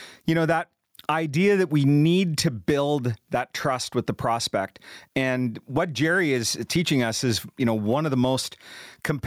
You know, that idea that we need to build that trust with the prospect. And what Jerry is teaching us is, you know, one of the most